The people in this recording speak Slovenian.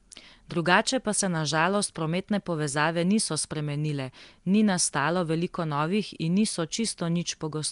Drugače pa se na žalost prometne povezave niso spremenile, ni nastalo veliko novih in niso čisto nič